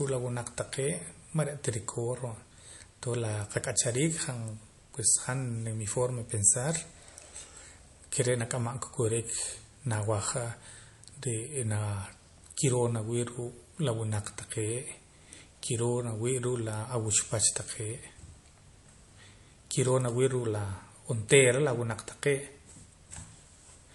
kuu' la winaq taqee' man re'ta rikoor va toonses la qak'achariik han pues han niforma de pensar ke re' nak'amam ka kurik nawaja re'ee naa kiroo nawii' ruu' la winaq taqee' kiroo nawii' ruu' la awuxpach taqee' kiroo nawii' ruu' la onteera la winaq taqee'